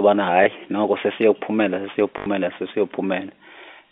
yobana hayi noko sesiyokuphumela sesiyophumela sesiyophumela